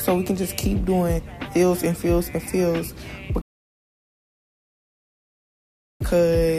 so we can just keep doing feels and feels and feels because